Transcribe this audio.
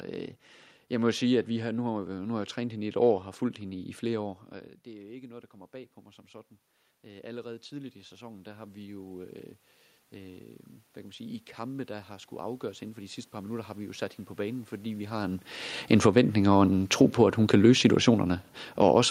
øh, jeg må jo sige, at vi har, nu, har, nu har jeg trænet hende i et år, har fulgt hende i, i flere år. Øh, det er jo ikke noget, der kommer bag på mig som sådan. Øh, allerede tidligt i sæsonen, der har vi jo... Øh, øh, hvad kan man sige, i kampe, der har skulle afgøres inden for de sidste par minutter, har vi jo sat hende på banen, fordi vi har en, en forventning og en tro på, at hun kan løse situationerne, og også